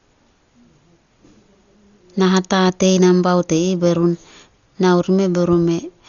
Na hatatei nambaut e ih be run nao ri meh be run